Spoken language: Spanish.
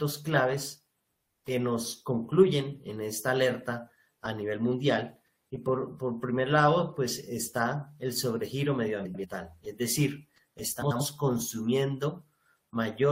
claves que nos concluyen en esta alerta a nivel mundial. Y por, por primer lado, pues está el sobregiro medioambiental, es decir, estamos consumiendo mayor